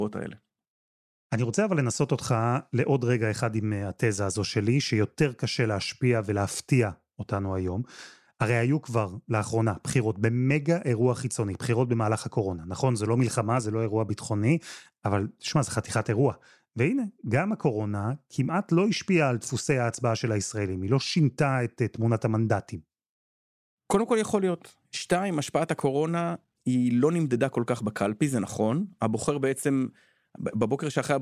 האלה. אני רוצה אבל לנסות אותך לעוד רגע אחד עם אה, התזה הזו שלי, שיותר קשה להשפיע ולהפתיע אותנו היום. הרי היו כבר לאחרונה בחירות במגה אירוע חיצוני, בחירות במהלך הקורונה. נכון, זה לא מלחמה, זה לא אירוע ביטחוני, אבל תשמע, זה חתיכת אירוע. והנה, גם הקורונה כמעט לא השפיעה על דפוסי ההצבעה של הישראלים, היא לא שינתה את תמונת המנדטים. קודם כל יכול להיות. שתיים, השפעת הקורונה היא לא נמדדה כל כך בקלפי זה נכון הבוחר בעצם בבוקר שאחרי